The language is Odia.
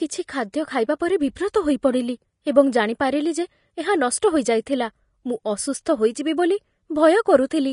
କିଛି ଖାଦ୍ୟ ଖାଇବା ପରେ ବିବ୍ରତ ହୋଇପଡ଼ିଲି ଏବଂ ଜାଣିପାରିଲି ଯେ ଏହା ନଷ୍ଟ ହୋଇଯାଇଥିଲା। ମୁଁ ଅସୁସ୍ଥ ହୋଇଯିବି ବୋଲି ଭୟ କରୁଥିଲି।